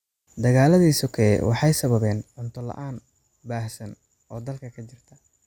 Dagaaladii sokeeye waxay sababeen cunto la�aan baahsan oo dalka ka jirta.